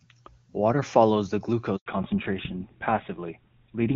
Water follows the glucose concentration passively, leading